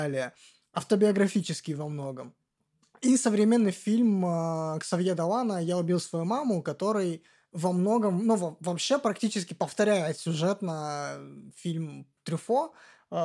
далее – автобиографический во многом. И современный фильм а, Ксавье Далана «Я убил свою маму», который во многом, ну, вообще практически повторяет сюжетно э, фильм Трюфо, а,